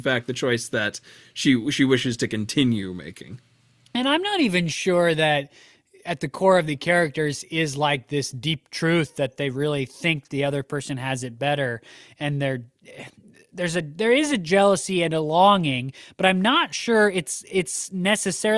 fact, the choice that she she wishes to continue making. And I'm not even sure that at the core of the characters is like this deep truth that they really think the other person has it better, and they're there's a there is a jealousy and a longing, but I'm not sure it's it's necessarily